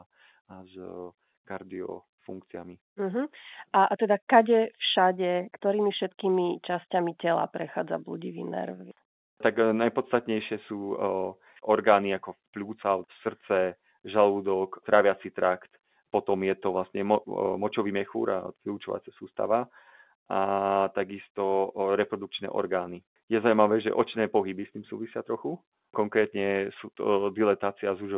a s uh, kardiofunkciami. Uh-huh. A, a teda kade všade, ktorými všetkými časťami tela prechádza bludivý nerv? tak e, najpodstatnejšie sú e, orgány ako plúca, srdce, žalúdok, tráviaci trakt, potom je to vlastne mo- e, močový mechúr a vyučovacia sústava a takisto reprodukčné orgány. Je zaujímavé, že očné pohyby s tým súvisia trochu. Konkrétne sú to diletácia a